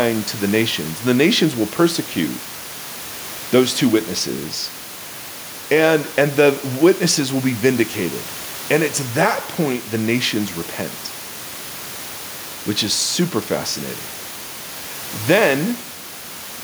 to the nations. The nations will persecute those two witnesses, and, and the witnesses will be vindicated. And it's that point the nations repent which is super fascinating. Then